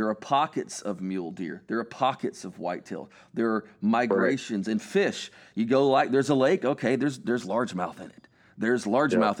there are pockets of mule deer. There are pockets of whitetail. There are migrations right. and fish. You go like there's a lake. Okay, there's there's largemouth in it. There's largemouth